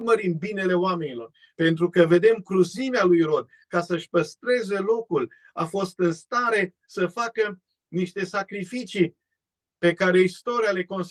urmărim binele oamenilor. Pentru că vedem cruzimea lui Rod, ca să-și păstreze locul, a fost în stare să facă niște sacrificii pe care istoria le